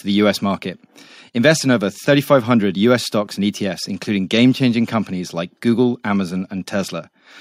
to the US market. Invest in over 3,500 US stocks and ETFs, including game changing companies like Google, Amazon, and Tesla.